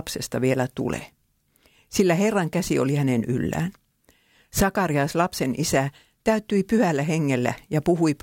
lapsesta vielä tulee. Sillä Herran käsi oli hänen yllään. Sakarias lapsen isä täyttyi pyhällä hengellä ja puhui